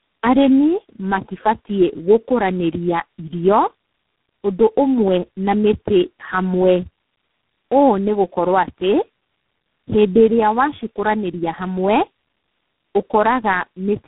Arĩmi matibatiĩ gũkũranĩria irio ũndũ ũmwe na mĩtĩ hamwe, ũũ nĩgũkorwo atĩ, hĩndĩ ĩrĩa wacikũranĩria hamwe, ũkoraga atĩ mĩtĩ